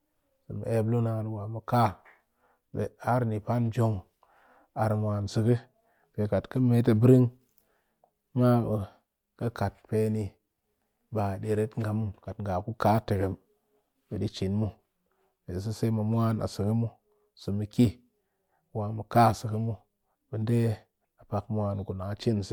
mu eyep luu naan wa mu kaa ɓe arr ni pan jong mwan seki pe kat kɨ mat a brin maa bɨ kɨ kat pee ni ɓaa ɗɨ ret nga muw, kat nga ku kaa teghm, ɓe ɗi cin muw. Pe seze mu mwan a shiki mu, samu kɨ sihi mu wa mu kaa sihki mu ɓe nde a pak mee mwan ku na cin